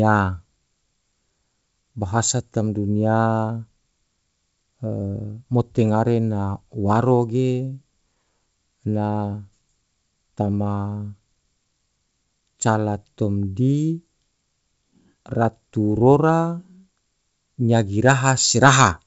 dunia, bahasa tam dunia mote ngare na waro ge, na tama calatomdi ratu rora nyagi raha se raha,